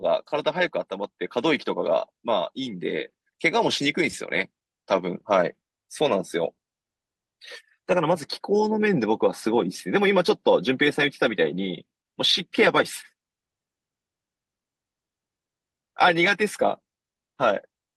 が、体早く温まって可動域とかが、まあいいんで、怪我もしにくいんですよね。多分。はい。そうなんですよ。だからまず気候の面で僕はすごいですね。でも今ちょっと、順平さん言ってたみたいに、もう湿気やばいっす。あ、苦手っすかはい。